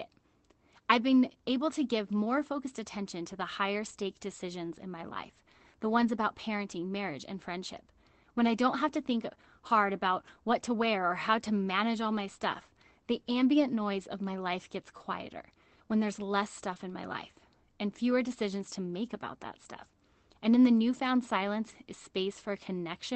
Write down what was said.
it. I've been able to give more focused attention to the higher stake decisions in my life, the ones about parenting, marriage, and friendship. When I don't have to think hard about what to wear or how to manage all my stuff, the ambient noise of my life gets quieter when there's less stuff in my life and fewer decisions to make about that stuff. And in the newfound silence is space for connection,